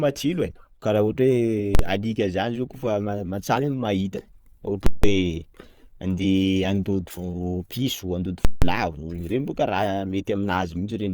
matsilo ai, karah ohatra hoe Alika zany zao koafa mantsana io mahita, ohatra hoe andeha andoto vo piso, andoto volavo, reny boka raha mety aminazy mintsy reny,